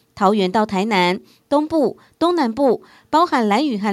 桃园到台南、东部、东南部，包含蓝雨和